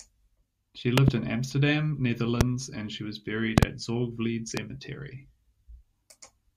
She lived in Amsterdam, Netherlands, and she was buried at Zorgvlied cemetery.